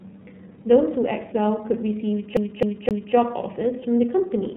those who excel could receive job offers from the companies